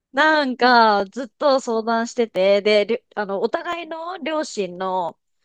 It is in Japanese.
なんか、ずっと相談してて、で、りゅあの、お互いの両親の、